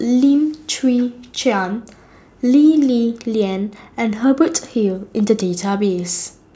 Lim Chwee Chian Lee Li Lian and Hubert Hill in The Database